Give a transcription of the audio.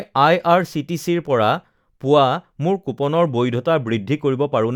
আইআৰচিটিচিৰ পৰা পোৱা মোৰ কুপনৰ বৈধতা বৃদ্ধি কৰিব পাৰোঁনে